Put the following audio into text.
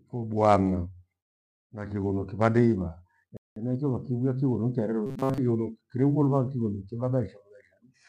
huko bwang'a na kighonu kipande hiva. Henachio vakiwia kighonu kyrerwa kivo vakighonu kireghue luva ni kighonu kibabaisha babaisha dui